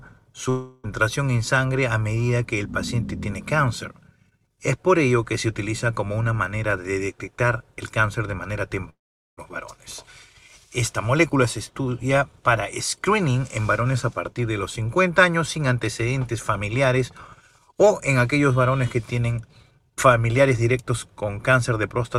su concentración en sangre a medida que el paciente tiene cáncer. Es por ello que se utiliza como una manera de detectar el cáncer de manera temprana los varones. Esta molécula se estudia para screening en varones a partir de los 50 años sin antecedentes familiares o en aquellos varones que tienen familiares directos con cáncer de próstata